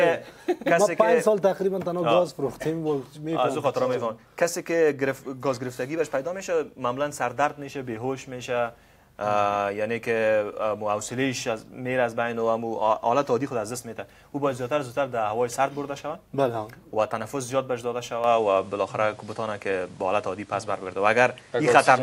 کسی ما 5 سال تقریبا تنها گاز فروختیم و میفهمم از خاطر میفهمم کسی که گاز گرفتگی بهش پیدا میشه معمولا سردرد میشه بیهوش میشه یعنی که مو از میر از بین و حالت عادی خود از دست میده او باید زیاتر زودتر در هوای سرد برده شود بله و تنفس زیاد بهش داده شود و بالاخره کوبتانه که با حالت عادی پس برگرده و اگر این خطرناک